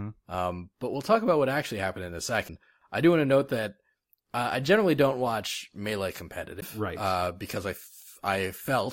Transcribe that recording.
Um, but we'll talk about what actually happened in a second. I do want to note that uh, I generally don't watch Melee competitive, right? Uh, because I f- I felt